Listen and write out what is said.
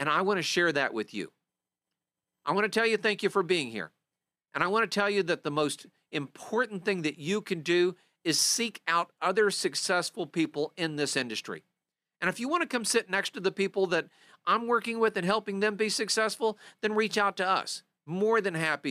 And I want to share that with you. I want to tell you thank you for being here. And I want to tell you that the most important thing that you can do is seek out other successful people in this industry. And if you want to come sit next to the people that I'm working with and helping them be successful, then reach out to us. More than happy